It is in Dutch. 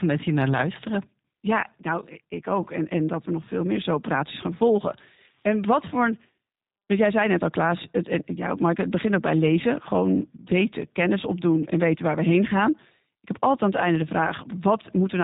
veel mensen hier naar luisteren. Ja, nou, ik ook. En, en dat we nog veel meer zo'n operaties gaan volgen. En wat voor een. Want jij zei net al, Klaas, het, en jij ook, Mike, het begint ook bij lezen. Gewoon weten, kennis opdoen en weten waar we heen gaan. Ik heb altijd aan het einde de vraag: wat moeten we